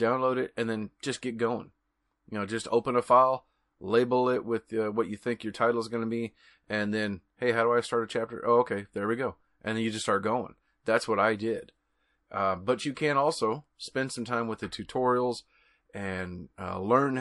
download it and then just get going. You know, just open a file, label it with uh, what you think your title is going to be, and then, hey, how do I start a chapter? Oh, okay, there we go. And then you just start going. That's what I did. Uh, but you can also spend some time with the tutorials and uh, learn